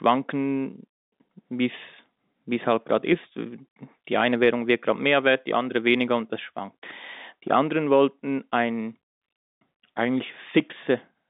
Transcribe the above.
schwanken, wie es halt gerade ist. Die eine Währung wird gerade mehr wert, die andere weniger und das schwankt. Die anderen wollten ein eigentlich fixe